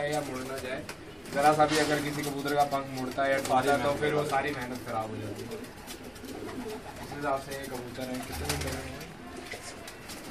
जाए या मुड़ ना जाए ज़रा सा भी अगर किसी कबूतर का पंख मुड़ता है या टूटता है तो फिर वो सारी मेहनत ख़राब हो जाती है इस हिसाब से ये कबूतर है कितने कलर हैं